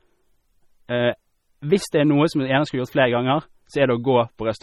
Hvis det er noe som jeg gjerne skulle gjort flere ganger, så er det å gå på